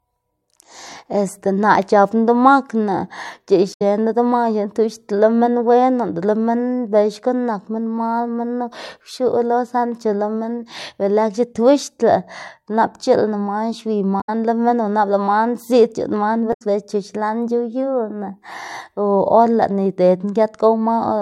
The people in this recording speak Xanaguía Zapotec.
Este naꞌ c̲h̲apná demakná c̲h̲iꞌ xneꞌná lo demakná tuxtla lo minn wen noꞌnda lo minn bela xkuꞌn nak minn mal minnu kwxuꞌ lo saꞌnde chu lo minn be lëc̲h̲e tuxtla nap c̲h̲iꞌlna man xwiy man lo minn o nap lëꞌ man ziꞌd c̲h̲uꞌnn man bis bela chu xlaꞌn c̲h̲ow yuna o or lëꞌná idedná giat gow man or